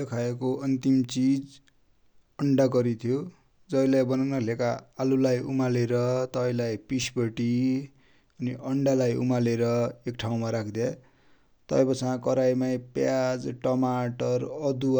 खाएको अन्तिम चिज अन्डा करि थ्यो । जै लाइ बनाउनाकि लेखा आलुलाइ उमालेर तै लाइ पिस्बटी, अन्डा लाइ उमालेर एक ठाउ माइ राख्दे, तै पछा कराइमाइ प्याज, टमाटर ,अदुवा